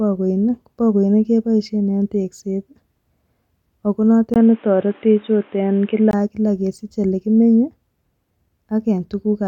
bokoinik, bokoinik keboisen en tekset tii ako notet netoretech ot en kila ak kila kesiche olekimenye ak en tukuk